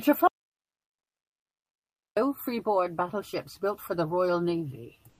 "Trafalgar"s low-freeboard battleships built for the Royal Navy.